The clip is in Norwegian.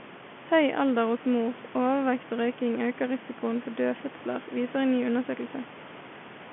Høy alder hos mor, overvekt og røyking øker risikoen for dødfødsler, viser en ny undersøkelse.